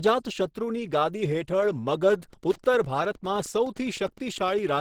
અજાતશત્રુની ગાદી હેઠળ મગધ ઉત્તર ભારતમાં સૌથી શક્તિશાળી